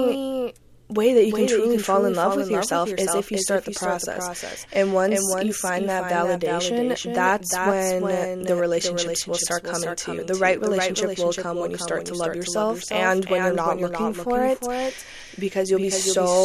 only way that you can truly fall in love with yourself is if you start the process. And once you find that validation, that's when the relationships will start coming to you. The right relationship will come when you start to love yourself and when you're not looking for it because you'll be